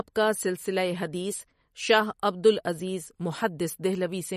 کا سلسلہ ٔحدیث شاہ عبد العزیز محدث دہلوی سے